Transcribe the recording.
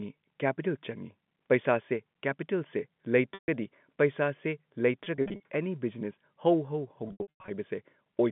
capital ꯆꯪꯏ ꯄꯩꯁꯥꯁꯦ ꯀꯦꯄꯤꯇꯦꯜꯁꯦ ꯂꯩꯇ꯭ꯔꯒꯗꯤ ꯄꯩꯁꯥꯁꯦ ꯂꯩꯇ꯭ꯔꯒꯗꯤ ꯑꯦꯅꯤ ꯕꯤꯖꯤꯅꯦꯁ ꯍꯧ ꯍꯧ ꯍꯧꯗꯣꯛꯄ ꯍꯥꯢꯕꯁꯦ